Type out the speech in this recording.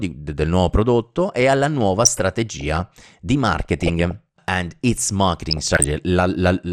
di, del nuovo prodotto e alla nuova strategia di marketing and its marketing strategy, la, la,